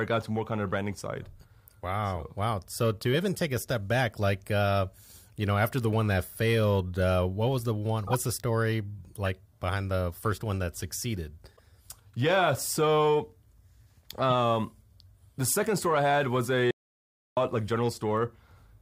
I got to work on the branding side. Wow, so. wow! So to even take a step back, like uh, you know, after the one that failed, uh, what was the one? What's the story like behind the first one that succeeded? Yeah, so um, the second store I had was a broad, like general store